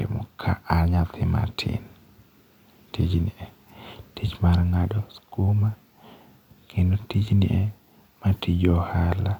timo ka a nyathi matin. Tijni e. Tich mar ng'ado skuma. Kendo tijnie , ma tij ohala.